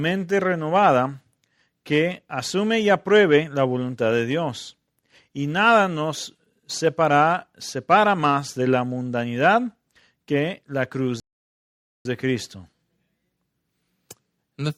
mente renovada que asume y apruebe la voluntad de Dios. Y nada nos separa, separa más de la mundanidad que la cruz de Cristo. the